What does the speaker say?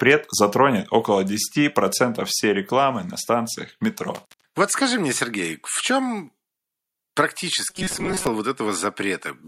запрет затронет около 10% всей рекламы на станциях метро. Вот скажи мне, Сергей, в чем практический смысл вот этого запрета?